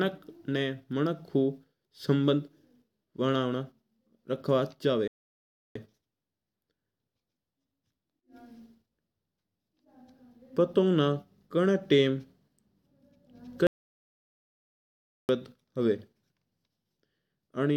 मिणक ना मिणक संबंध बनर रखना चावां। पीटीओ नी किन टाइम भी काई जरूरत पड्ड जवा